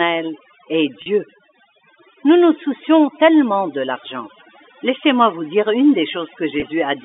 est Dieu. Nous nous soucions tellement de l'argent. Laissez-moi vous dire une des choses que Jésus a